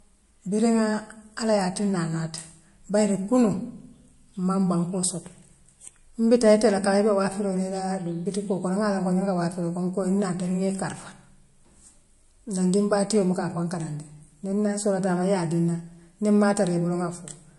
biriŋ aa allah yaa tin'naa anaati bare kunuŋ man bankoo soto mbitaa itela kaa ibe waafiroo la ilaa bitikoo kono ŋaa loŋ ko ňiŋ lebe waafiroo kommu nkoo n'naata niŋ ŋee karafa nan dimbaa tiyoo mbukaa afaŋ karandi niŋ naa soolatala yaa dinna niŋ maa tara ibulu ŋaa fole